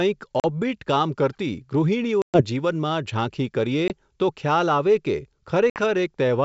કંઈક ઓફબીટ કામ કરતી, ગૃહિણીઓના જીવનમાં ઝાંખી કરીએ, તો ખ્યાલ આવે કે, ખરેખર એક તહેવાર